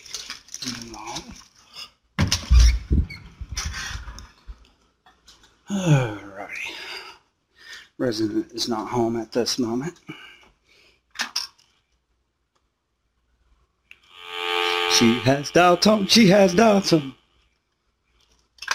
Alrighty. Resident is not home at this moment. She has dial tone. Oh, she has dial tone.